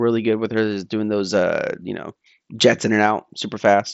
really good with her is doing those uh, you know, jets in and out super fast.